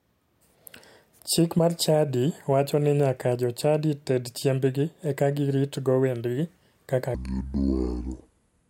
Chik mar chadi wacho ni nyaka jochadi ted chiembgi eka giritgo wendgi kaka gidwaro.